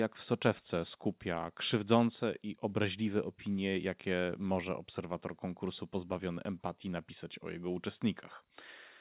jak w soczewce skupia krzywdzące i obraźliwe opinie, jakie może obserwator konkursu pozbawiony empatii napisać o jego uczestnikach.